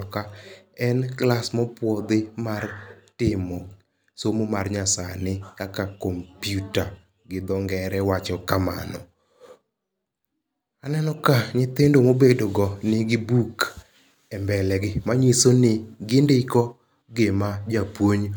ka. En klas mopuodhi mar timo somo mar nyasani kaka kompyuta gi dho ngere wacho kamano. Aneno ka nyithindo mobedo go nigi buk e mbeklegi manyiso ni gindiko gima japuonj